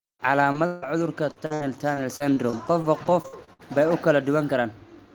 Calaamadaha cudurka tunnel tunnel syndrome qofba qof bay ku kala duwanaan karaan.